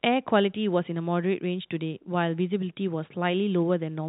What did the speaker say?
air quality was in the moderate range today while visibility was slightly lower than normal